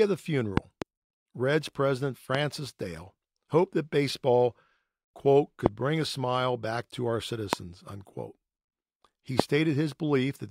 of the funeral, Reds president Francis Dale hoped that baseball, quote, could bring a smile back to our citizens, unquote. He stated his belief that